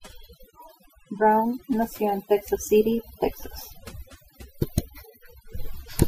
Brown nació en Texas City, Texas.